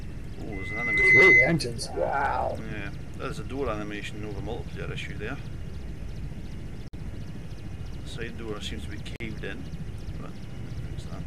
Oh, there's an animation. Three engines, wow. Yeah, there's a door animation over multiplayer issue there. side door seems to be caved in, but fix